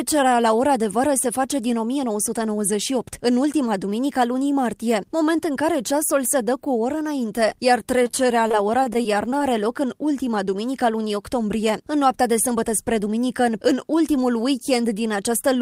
Trecerea la ora de vară se face din 1998, în ultima duminică a lunii martie, moment în care ceasul se dă cu o oră înainte, iar trecerea la ora de iarnă are loc în ultima duminică a lunii octombrie. În noaptea de sâmbătă spre duminică, în ultimul weekend din această